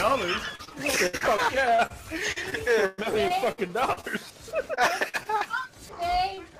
dollars. fuck yeah. For a million fucking dollars.